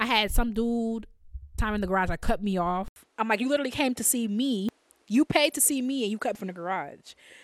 I had some dude time in the garage, I like, cut me off. I'm like, you literally came to see me. You paid to see me and you cut in the garage.